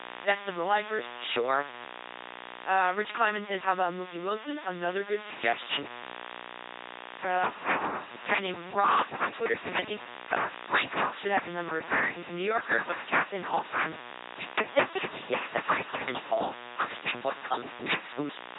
best of the lifers. Sure. Uh, Rich Kleiman says, how about Mookie Wilson? Another good suggestion. Uh, uh this guy named Rob on Twitter says, I think uh, Franco should have his number retired. He's a New Yorker, was a captain, an all time. Yeah, uh, definitely. Yes, that's why I put him in the poll. I'm just saying what comes next. Who's